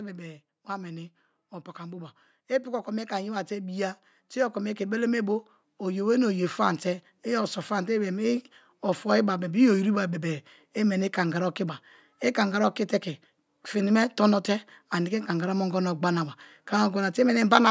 opakam bo ba, i piki okome ke ani yebe te biyal, te i okome ke bele me bo oyeweni oye famate i oso famte i beem i o foiba bebe, i oriba bebe-e i meni kangara dokaba, i kangara okite ke fini me tono ke ani ke kangara me ongono gbanaba i meni inba